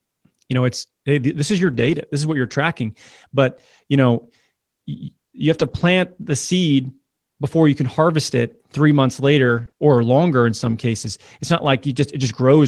you know it's hey, this is your data this is what you're tracking but you know you have to plant the seed before you can harvest it three months later or longer in some cases it's not like you just it just grows